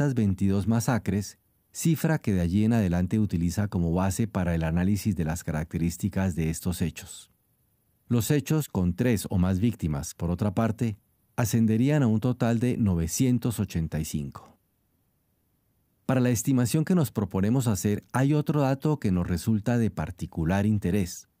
masacres, cifra que de allí en adelante utiliza como base para el análisis de las características de estos hechos. Los hechos con tres o más víctimas, por otra parte, ascenderían a un total de 985. Para la estimación que nos proponemos hacer hay otro dato que nos resulta de particular interés,